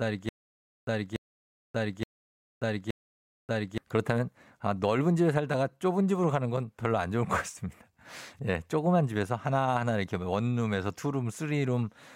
그렇다면 아, 넓은 집에 살다가 좁은 집으로 가는 건 별로 안 좋은 것 같습니다. 예, 조그만 집에서 하나하나 이렇게 뭐 원룸에서 투룸, 쓰리룸,